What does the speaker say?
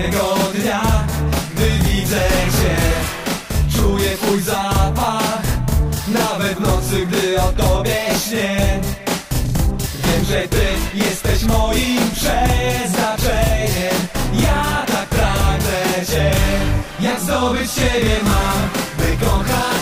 dnia, gdy widzę cię Czuję twój zapach Nawet w nocy, gdy o tobie śnię Wiem, że ty jesteś moim przeznaczeniem Ja tak pragnę cię Jak zdobyć ciebie mam, by kochać